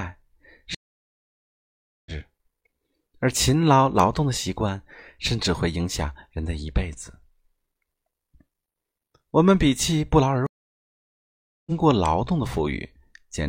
是质，而勤劳劳动的习惯甚至会影响人的一辈子。我们鄙弃不劳而过劳动的富裕，简